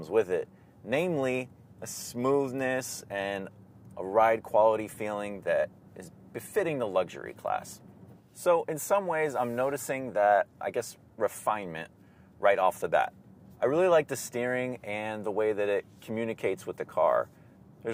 with it? Namely, a smoothness and a ride quality feeling that is befitting the luxury class. So, in some ways, I'm noticing that, I guess, refinement right off the bat. I really like the steering and the way that it communicates with the car. There's